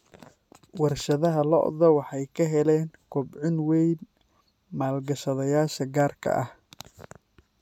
Warshadaha lo'da lo'da waxay ka heleen kobcin weyn maalgashadayaasha gaarka ah.